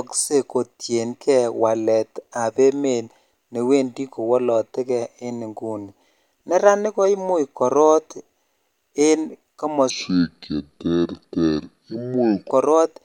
woloskei kotiengee waletab emet newendi kowalotenge en inguni neranik koimuch korot en komoswek cheterter imuch korot